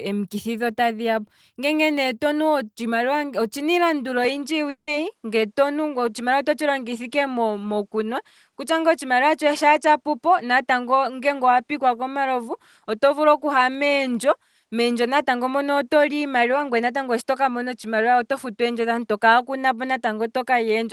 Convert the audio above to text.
em'kithi dho tadhi yamo, nge nee tonu, otshimaliwa otshina iilanduli oyindji iiwinayi, nge tonu otshimaliwa oto tshi longitha ike mokunwa, okutya otshimaliwa tshohe nge otsha pupo ndele owa pikwa komalovu, oto vulu okuha meendjo, ngweye natango shi toka mona otshimaliwa tofutu ngweye to kalya eendjo,